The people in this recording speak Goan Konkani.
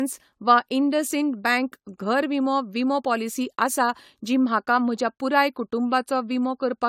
वा इंडसइंड बँक घर विमो विमो पॉलिसी आसा जी म्हाका म्हज्या पुराय कुटुंबाचो विमो करपाक